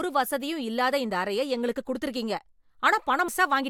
ஒரு வசதியும் இல்லாத இந்த அறைய எங்களுக்கு கொடுத்துருக்கீங்க, ஆனா பணம் முழுசா